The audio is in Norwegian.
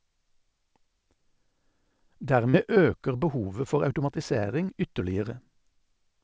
Dermed øker behovet for automatisering ytterligere.